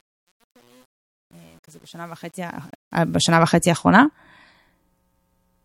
הקודמת שלי, אה, כזה בשנה וחצי, אה, בשנה וחצי האחרונה,